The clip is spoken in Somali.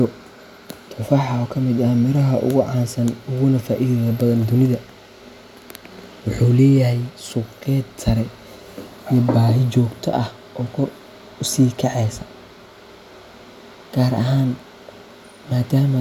Tufaaxa, oo ka mid ah miraha ugu caansan uguna faa’iidada badan dunida, wuxuu leeyahay qiimo suuqeed sare iyo baahi joogto ah oo kor u sii kacaysa, gaar ahaan maadaama